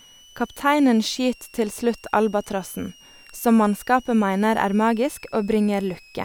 Kapteinen skyt til slutt albatrossen, som mannskapet meiner er magisk og bringer lukke.